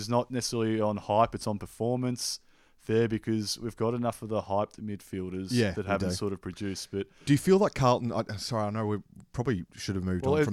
not necessarily on hype, it's on performance there because we've got enough of the hyped midfielders yeah, that haven't sort of produced. But do you feel like Carlton? I, sorry, I know we probably should have moved well, on from